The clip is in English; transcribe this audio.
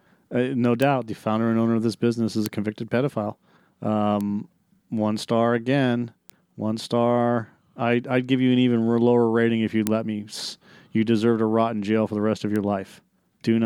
Uh, no doubt, the founder and owner of this business is a convicted pedophile. Um, one star again. One star. I'd, I'd give you an even lower rating if you'd let me. You deserve to rot in jail for the rest of your life. Do